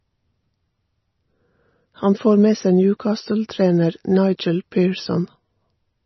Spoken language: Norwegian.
Han får med seg Newcastle-trener Nigel Pearson.